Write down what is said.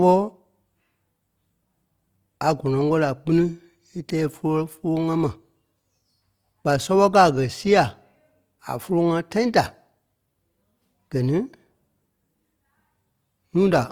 a gɔ́nɔŋ kɔ̀ri a kpíni é tɛ́ɛ fólo- fóloŋa ma. ɓa sɔ́ɓɔ kàa gɛ́ sìa a fólo-ŋa tãi da, gɛ̀ ní núu da